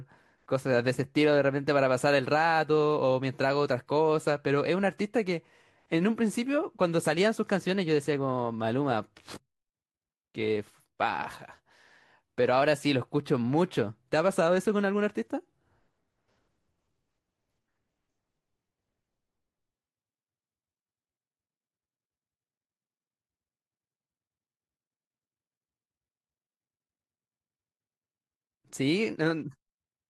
cosas de ese estilo de repente para pasar el rato o mientras hago otras cosas, pero es un artista que en un principio cuando salían sus canciones yo decía como Maluma, que paja, pero ahora sí lo escucho mucho. ¿Te ha pasado eso con algún artista? Sí, no,